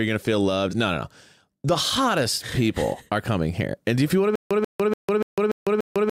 you're going to feel loved. No, no, no. The hottest people are coming here. And if you want to here.